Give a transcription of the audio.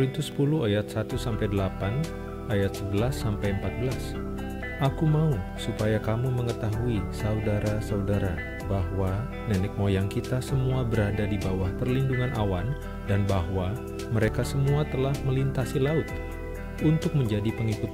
Korintus 10 ayat 1 sampai 8, ayat 11 sampai 14. Aku mau supaya kamu mengetahui saudara-saudara bahwa nenek moyang kita semua berada di bawah perlindungan awan dan bahwa mereka semua telah melintasi laut untuk menjadi pengikut